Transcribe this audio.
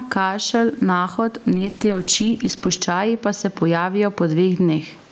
kašelj, nahod, vnetje oči, izpuščaji pa se pojavijo po dveh dneh.